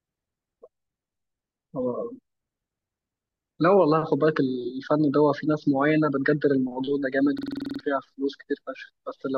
أو... لا والله خد بالك الفن ده هو في ناس معينة بتقدر الموضوع ده جامد فيها فلوس كتير فشخ بس